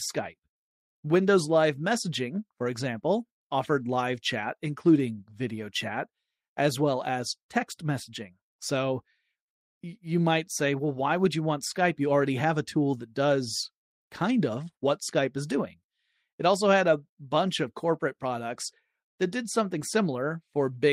Skype. Windows Live Messaging, for example, offered live chat, including video chat, as well as text messaging. So you might say, well, why would you want Skype? You already have a tool that does kind of what Skype is doing. It also had a bunch of corporate products that did something similar for big